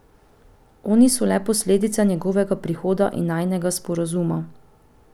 Oni so le posledica njegovega prihoda in najinega sporazuma.